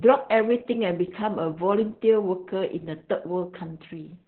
drop everything and become a volunteer worker in a third world country